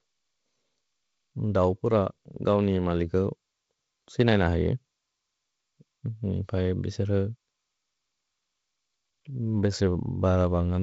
दौपुर गौनि मलिक सिनै नहि ए। म्पए बेसेर, बेसेर बर बन्गन